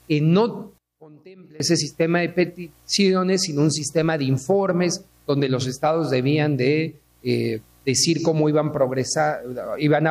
no contempla ese sistema de peticiones, sino un sistema de informes donde los estados debían de eh, decir cómo iban, iban